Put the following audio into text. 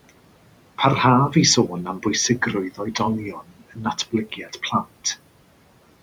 Parhaf i sôn am bwysigrwydd oedolion yn natblygiad plant